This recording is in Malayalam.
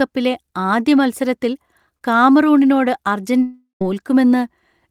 ആദ്യ മത്സരത്തിൽ കാമറൂണിനോട് അർജന്റീന തോൽക്കുമെന്ന്